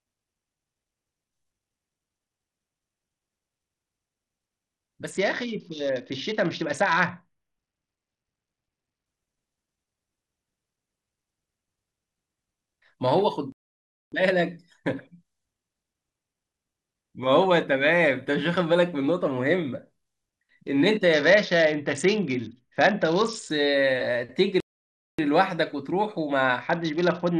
بس يا اخي في في الشتاء مش تبقى ساقعه ما هو خد بالك ما هو تمام انت مش واخد بالك من نقطه مهمه ان انت يا باشا انت سنجل فانت بص آه، تجري لوحدك وتروح وما حدش بيقول لك خدني